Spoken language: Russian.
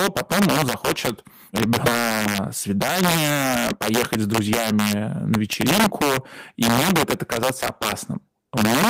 потом он захочет, ребенок, на свидание, поехать с друзьями на вечеринку, и мне будет это казаться опасным. У меня